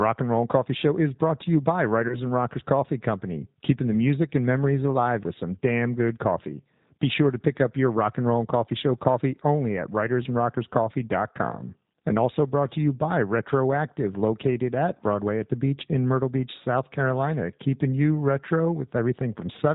Rock and Roll Coffee Show is brought to you by Writers and Rockers Coffee Company, keeping the music and memories alive with some damn good coffee. Be sure to pick up your Rock and Roll and Coffee Show coffee only at writersandrockerscoffee.com. And also brought to you by Retroactive, located at Broadway at the Beach in Myrtle Beach, South Carolina, keeping you retro with everything from 70s,